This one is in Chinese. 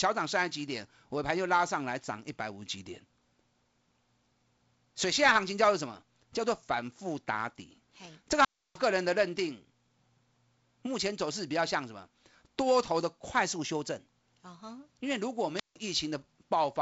小涨三十几点，尾盘又拉上来涨一百五几点。所以现在行情叫做什么？叫做反复打底。这个人的认定，目前走势比较像什么？多头的快速修正。啊哈，因为如果没疫情的爆